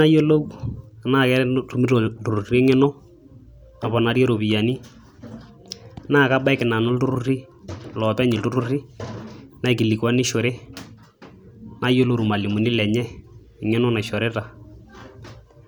nayiolou tenaa ketumito iltururi engeno naaa kabaiki nanu iltururi, lopeny irtururi naikilikwanishore , nayiolou irmwalimuni lenye engeno naishorita ,